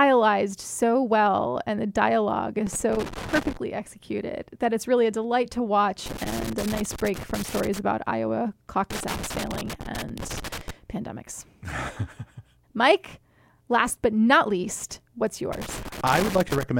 stylized so well and the dialogue is so perfectly executed that it's really a delight to watch and a nice break from stories about Iowa caucus apps failing and pandemics. Mike, Last but not least, what's yours? I would like to recommend